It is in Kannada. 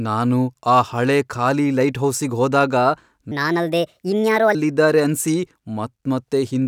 ನಾನು ಆ ಹಳೇ ಖಾಲಿ ಲೈಟ್ಹೌಸಿಗ್ ಹೋದಾಗ ನಾನಲ್ದೇ ಇನ್ಯಾರೋ ಅಲ್ಲಿದಾರೆ ಅನ್ಸಿ ಮತ್ಮತ್ತೆ ಹಿಂದೆ